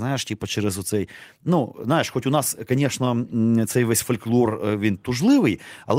знаєш, типу через оцей, ну знаєш, хоч у нас, звісно, цей весь фольклор е, він тужливий,